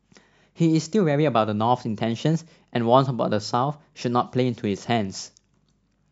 he is still wary about the North intentions and warns about South should not play into its hands